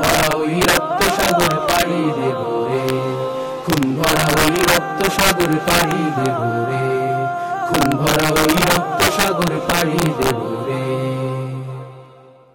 ভরা ওই রক্ত সাগরে পাড়ি দেব রে খুন ভরা ওই রক্ত সাগরে পাড়ি দেব রে খুন ভরা ওই রক্ত সাগর পাড়ি দেবো